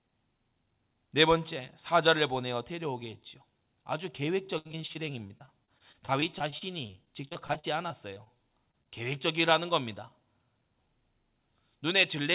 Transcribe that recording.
네 번째, 사자를 보내어 데려오게 했죠. 아주 계획적인 실행입니다. 다윗 자신이 직접 가지 않았어요. 계획적이라는 겁니다. 눈에 들리게